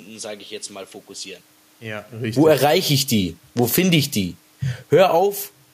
sage ich jetzt mal, fokussieren? Ja, richtig. Wo erreiche ich die? Wo finde ich die? Hör auf,